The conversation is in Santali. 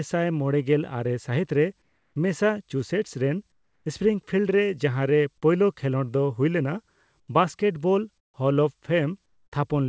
ᱢᱚᱲᱮᱜᱮᱞ ᱟᱨᱮ ᱥᱟᱹᱦᱤᱛᱨᱮ ᱢᱮᱹᱥᱟᱪᱩᱥᱮᱴᱥ ᱨᱮᱱ ᱥᱯᱨᱤᱝᱯᱷᱤᱞᱰ ᱨᱮ, ᱡᱟᱦᱟᱸᱨᱮ ᱯᱳᱭᱞᱳ ᱠᱷᱮᱞᱳᱰ ᱫᱚ ᱦᱩᱭᱞᱮᱱᱟ, ᱵᱟᱥᱠᱮᱴᱵᱚᱞ ᱦᱚᱞ ᱚᱯᱷ ᱯᱷᱮᱢ ᱛᱷᱟᱯᱚᱱ